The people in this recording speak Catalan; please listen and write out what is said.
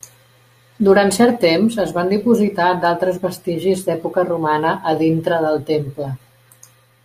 Durant cert temps, es van dipositar d'altres vestigis d'època romana a dintre del temple.